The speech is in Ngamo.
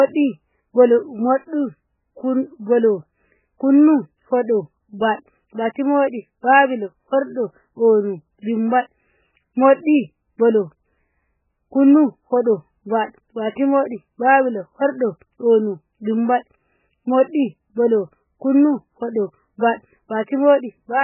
moɗi, bolo, kunu, hoɗo, bad, bashi moɗi, babilo, horɗo, ɓonu, bimbad, moɗi, bolo, kunnu, hoɗo, bad, baci moɗi,